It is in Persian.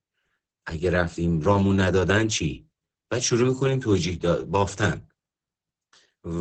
اگه رفتیم رامون ندادن چی بعد شروع میکنیم توجیه بافتن و